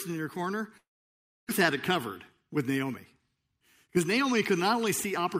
in your corner, Ruth had it covered with Naomi. Because Naomi could not only see